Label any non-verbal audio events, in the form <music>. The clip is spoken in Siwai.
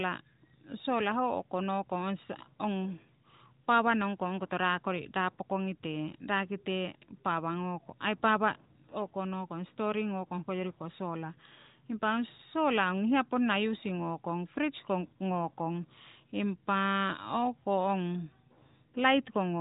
sola ho o'ko nokong pawa nong kong ongkoto raa <unintelligible> pawa storing ngokong hokoyoriko sola. Impa ong sola ong hiya ponna using ngokong fridge ko ngokong, impa o'ko ong lait ko